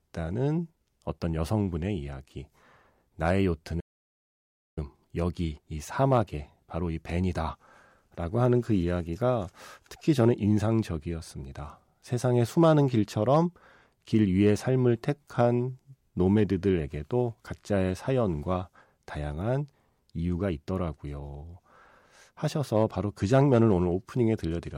어떤 여성분의 이야기. 나의 요트는 지금 여기 이 사막에 바로 이 벤이다. 라고 하는 그 이야기가 특히 저는 인상적이었습니다. 세상의 수많은 길처럼 길 위에 삶을 택한 노매드들에게도 각자의 사연과 다양한 이유가 있더라고요. 하셔서 바로 그 장면을 오늘 오프닝에